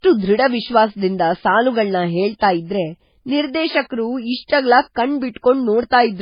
ದೃಢವಿಶ್ವಾಸ್‌ದಿಂದ ಸಾಲುಗಳ್ನ ಹೇಳ್ತ ಇದ್ರೆ ನಿರ್ದೇಶಕ್ರು ಇಷ್ಟಗ್ಲ ಕಣ್ಣ್‌ಬಿಟ್ಕೊಂಡ್‌ ನೋಡ್ತಾ ಇದ್ರು.